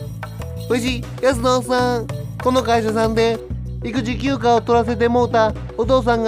おいしい安のさんこの会社さんで育児休暇を取らせてもうたお父さん